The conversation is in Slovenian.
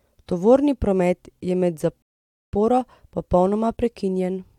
Tovorni promet je med zaporo popolnoma prekinjen.